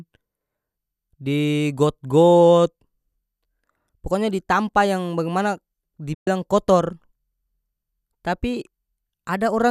di got-got pokonya di tampa yang bagimana di bilang kotor tapi ada orang